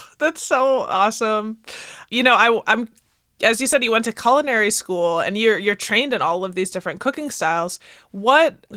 that's so awesome. You know, I, I'm as you said, you went to culinary school and you're you're trained in all of these different cooking styles. What